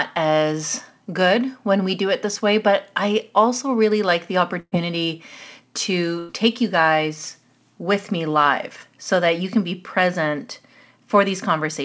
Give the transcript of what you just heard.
as good when we do it this way, but I also really like the opportunity to take you guys with me live so that you can be present for these